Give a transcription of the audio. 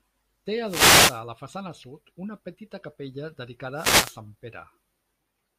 Té adossada a la façana sud una petita capella dedicada a Sant Pere.